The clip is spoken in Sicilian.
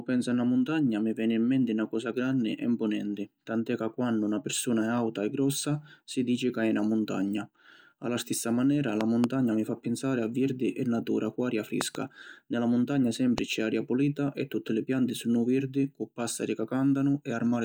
pensu a na muntagna mi veni in menti na cosa granni e mpunenti, tant’è ca quannu na pirsuna è auta e grossa si dici ca è na muntagna. A la stissa manera, la muntagna mi fa pinsari a virdi e natura cu aria frisca. Ni la muntagna sempri c’è aria pulita e tutti li pianti sunnu virdi cu pàssari ca cantanu e armali